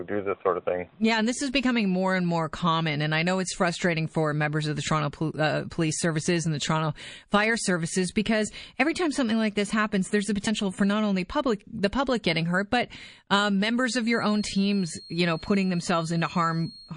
do this sort of thing. Yeah, and this is becoming more and more common. And I know it's frustrating for members of the Toronto uh, Police Services and the Toronto Fire Services because every time something like this happens, there's the potential for not only public the public getting hurt, but uh, members of your own teams, you know, putting themselves into harm